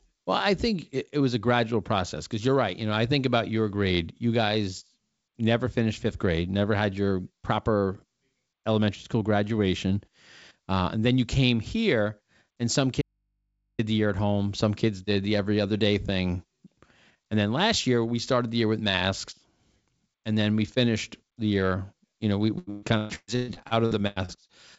Well, I think it, it was a gradual process because you're right. You know, I think about your grade. You guys never finished fifth grade, never had your proper elementary school graduation. Uh, and then you came here, and some kids did the year at home, some kids did the every other day thing. And then last year, we started the year with masks, and then we finished the year. You know, we, we, we kind of transitioned out of the masks